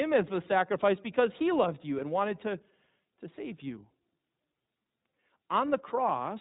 him as the sacrifice because he loved you and wanted to, to save you. On the cross,